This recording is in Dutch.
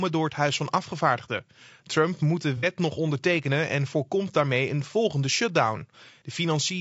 door het Huis van Afgevaardigden. Trump moet de wet nog ondertekenen en voorkomt daarmee een volgende shutdown. De financiering